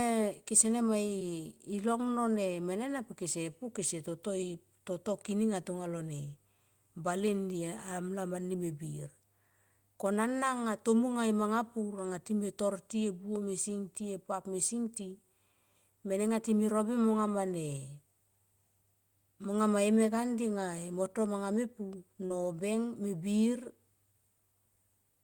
sene kese ne ma i long none mene na pe kese pu kese i toto i toto kining, alo bale ni amla mani me bir ko nan na anga e manga pur anga ti me tor ti e buo me singti e pap me singti menga time rovie monga ma ne, monga ma e mek andi anga e motom anga me pu nobeng me bir